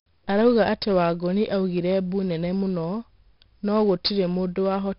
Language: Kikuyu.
Arauga atĩ Wangũnĩ augĩre mbu nene mũno no gũtirĩ mũndũwa